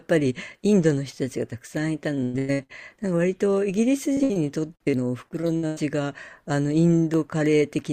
ぱりインドの人たちがたくさんいたので、なんか割とイギリス人にとってのお袋の味があのインドカレー的